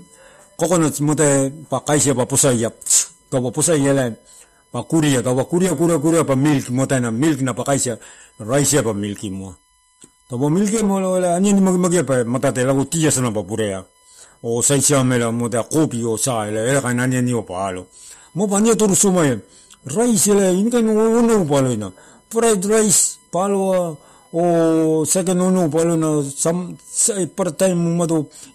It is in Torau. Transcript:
Posaia elae, pa kuris taupa kuria kuria, kuria pa milk muataena milk na pa kaisa raisaiai pa milkimua. Taupa milkimua lago elae aniani megamagea pae matate lago ati asana pa purea o saisiameala muatae kofi oo sa eala elaikain aniani va pa alo. Mapa ani atoro somaia. Raisi elae ini kain onou pa alo. Mepa ani atoro somaia. raisi elae ini kain onou pa aloina praid rais pa aloa oo saikan onou pa aloina sam sai parataim umado